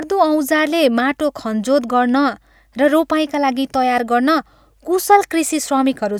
औजारले माटो खनजोत गर्न र रोपाइँका लागि तयार गर्न कुशल कृषि श्रमिकहरू